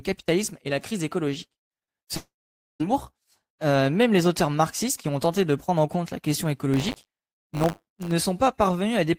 capitalisme et la crise écologique. Moore, euh, même les auteurs marxistes qui ont tenté de prendre en compte la question écologique ne sont pas parvenus à